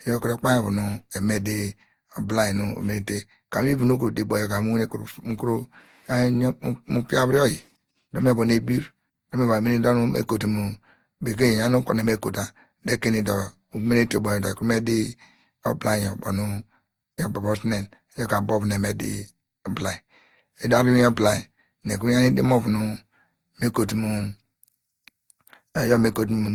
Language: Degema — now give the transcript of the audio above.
oyor okuru ukpev ovu nu di obilaing, kemifu nu ukuru di ubo yor ka mu kuru ya yin, mu fiavire oyi dor nu me yon ebirme va me dor nu me kotu mu, bekeing eijan oleumi me kotu mu enu ekein nem dir emenete ubo yor dor ekurn me di ubilanye ubo nu ibobosemen oyor ka ubo vu nu eva me di obilaing edar nu inwin obilaing eni ekuru yan idiom ovu nu me kotu mu oyor me kotu mu